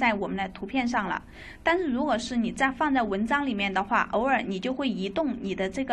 在我们的图片上了。但是如果是你再放在文章里面的话，偶尔你就会移动你的这个